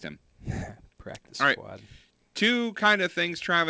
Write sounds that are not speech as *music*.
him. *laughs* practice All right. squad. Two kind of things, Travis,